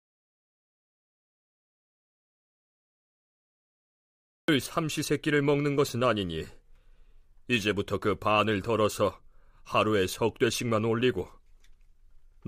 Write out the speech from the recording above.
늘 삼시세끼를 먹는 것은 아니니 이제부터 그 반을 덜어서 하루에 석 되씩만 올리고